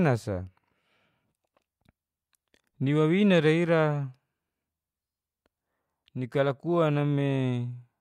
sa ni wawina ra ira ni kalakuan a me